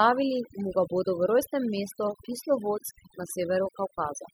Postavili mu ga bodo v rojstnem mestu Kislovodsk na severu Kavkaza.